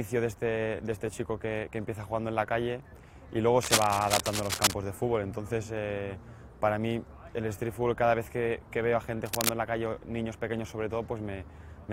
inicio de este, este chico que, empieza jugando en la calle y luego se va adaptando a los campos de fútbol. Entonces, eh, para mí, el street football, cada vez que, veo a gente jugando en la calle, niños pequeños sobre todo, pues me,